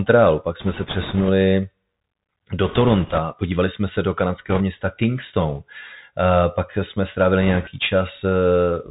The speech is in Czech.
Montrealu, pak jsme se přesunuli do Toronto, podívali jsme se do kanadského města Kingston, Eh, pak jsme strávili nějaký čas eh,